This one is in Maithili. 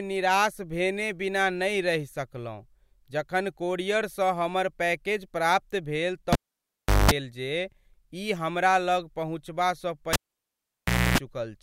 निराश भेने बिना नहि रहि सकलहुँ जखन कोरियरसँ हमर पैकेज प्राप्त भेल गेल जे ई हमरा लग पहुँचबासँ चुकल